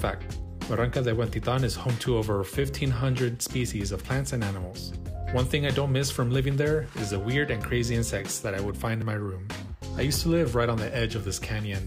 fact. Barranca de Huentitan is home to over 1,500 species of plants and animals. One thing I don't miss from living there is the weird and crazy insects that I would find in my room. I used to live right on the edge of this canyon,